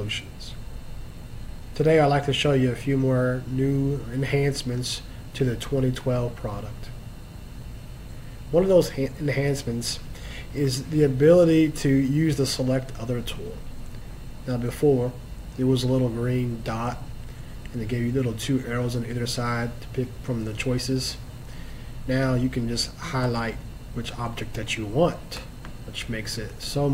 Solutions. Today I'd like to show you a few more new enhancements to the 2012 product. One of those enhancements is the ability to use the select other tool. Now before, it was a little green dot and it gave you little two arrows on either side to pick from the choices. Now you can just highlight which object that you want, which makes it so